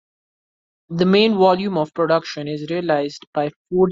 The main volume of production is realized by food